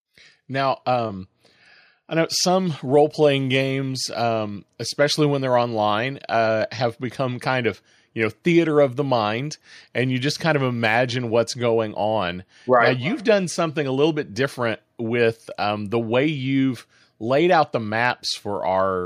Now, um, I know some role playing games, um, especially when they're online, uh, have become kind of you know theater of the mind, and you just kind of imagine what's going on. Right. Now, you've done something a little bit different with um, the way you've laid out the maps for our